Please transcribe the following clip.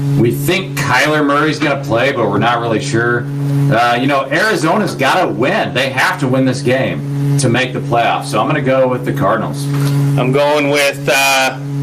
We think Kyler Murray's gonna play, but we're not really sure. Uh, you know, Arizona's got to win. They have to win this game to make the playoffs. So I'm going to go with the Cardinals. I'm going with uh,